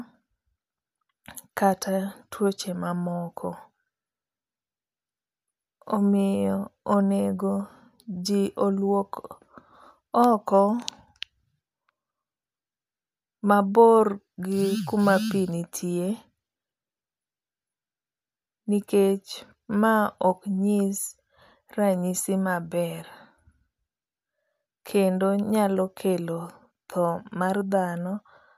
kata tuoche mamoko. Omiyo onego ji oluok oko mabor gi kuma pi nitie nikech ma ok nyis ranyisi maber kendo nyalo kelo tho mar dhano.